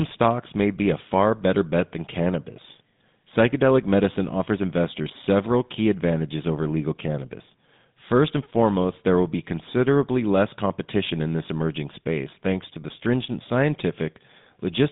stocks may be a far better bet than cannabis. Psychedelic medicine offers investors several key advantages over legal cannabis. First and foremost, there will be considerably less competition in this emerging space thanks to the stringent scientific,